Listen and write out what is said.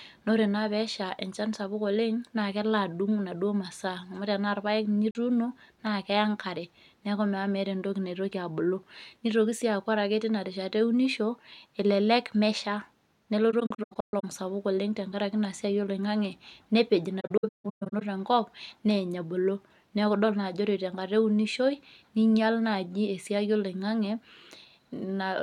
nore naa peesha enchan sapuk oleng naa kelo adung inaduo masaa amu tenaa irpayek inye ituuno naa keya enkare neku naa meeta entoki naitoki abulu nitoki sii aaku ore ake tina rishata eunisho elelek mesha nelotu enkito kolong sapuk oleng tenkaraki ina siai oloing'ang'e nepej inaduo peku inonok tenkop neny ebulu neku idol naa ajo ore tenkata eunishoi ninyial naaji esiai oloing'ng'e